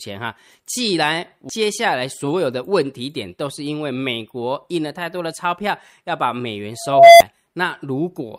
钱哈。既然我接下来所有的问题点都是因为美国印了太多的钞票，要把美元来。那如果